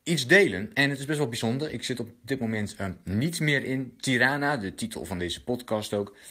iets delen. En het is best wel bijzonder. Ik zit op dit moment ehm, niet meer in Tirana, de titel van deze podcast ook.